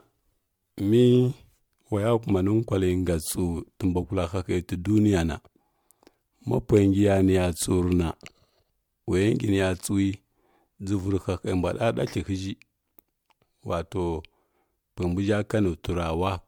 mə-wa ya ƙumanii ngo tsələ tə mbwa yulla hahag fə duniya na ma pwai ngiya nə ya tsəu rəna wa yangi nəya tsəvi dʒəvoi rə həhə mbwa ɗaɗathlə həhi wato puqi mbw ʒha ka nə turawa